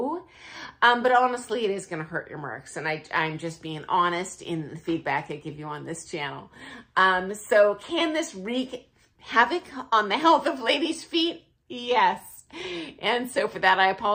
Um, but honestly, it is going to hurt your marks. And I, I'm just being honest in the feedback I give you on this channel. Um, so can this wreak havoc on the health of ladies' feet? Yes. And so for that, I